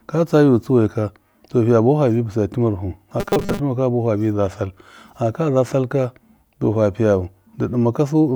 ka tsayu tsuwai katɔ fiya bafu fabi bɨsa timerfu faka bɨsa timerfu kafa bafu fabi za sal, haka za sal katɔ fa piyau dɨ ɗɨma kasu